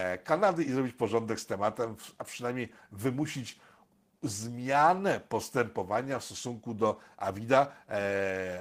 Kanady i zrobić porządek z tematem, a przynajmniej wymusić zmianę postępowania w stosunku do Awida e,